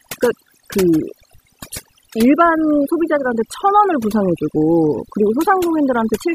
그러니까 그 일반 소비자들한테 천 원을 보상해주고 그리고 소상공인들한테